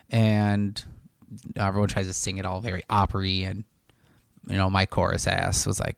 and everyone tries to sing it all very opery and you know my chorus ass was like